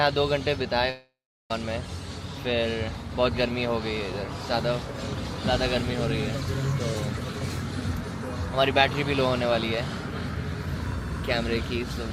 यहाँ दो घंटे बिताए Juan में फिर बहुत गर्मी हो गई है इधर ज़्यादा ज़्यादा गर्मी हो रही है तो हमारी बैटरी भी लो होने वाली है कैमरे की सो